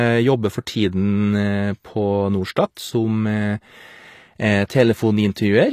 Jobber for tiden på Norstat som telefonintervjuer.